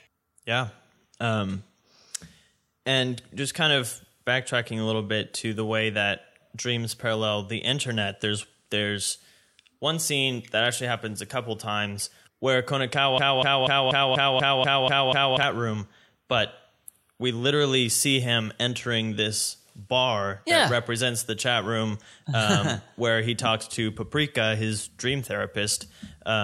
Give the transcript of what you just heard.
Yeah. Um, and just kind of backtracking a little bit to the way that dreams parallel the internet, there's there's one scene that actually happens a couple times where Konakawa chat room, but we literally see him entering this bar yeah. that represents the chat room um, where he talks to Paprika, his dream therapist.